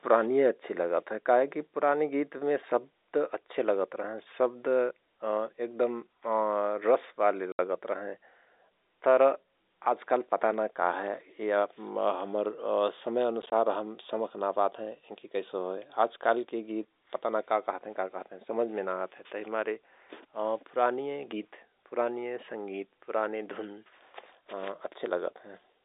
पुरायिन अच्छि लगत हयं । काहरे कि पुरानी गितमे शव्द अच्छे लगत हयं । शव्द एदम रस वाले लगत रहयं तर आजकल पता नाय का हय या हमर समय अनुसार हम समख ना पात हयं कि कैसो हय । आजकाल कि गित पता नाय का कहत हयं का कहत हयं समझमे ना आत हयं । तहि मारे पुरायिन गित पुरायिन संगित पुराने धुन अँ अच्छे लगत हयं ।